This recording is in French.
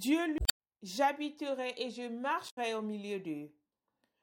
Dieu J'habiterai et je marcherai au milieu d'eux.